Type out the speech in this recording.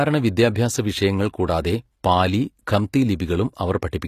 വിദ്യാഭ്യാസ വിഷയങ്ങൾ കൂടാതെ പാലി, ഖംതി ലിപികളും അവർ പഠിപ്പിക്കുന്നു.